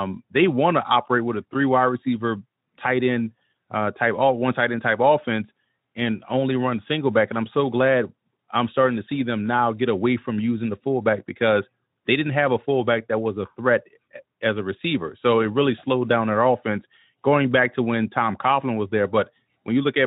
they want to operate with a three wide receiver, tight end uh, type, all one tight end type offense, and only run single back. And I'm so glad I'm starting to see them now get away from using the fullback because they didn't have a fullback that was a threat as a receiver. So it really slowed down their offense going back to when Tom Coughlin was there. But when you look at